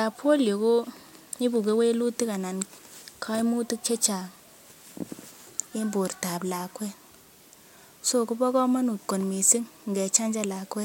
polio ko ibu kewelutik anan koimutik che chang en bortab lakwet, so kobo komonut kot mising ngechanjan lakwet.